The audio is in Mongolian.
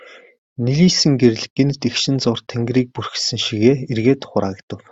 Нэлийсэн гэрэл гэнэт эгшин зуур тэнгэрийг бүрхсэн шигээ эргээд хураагдав.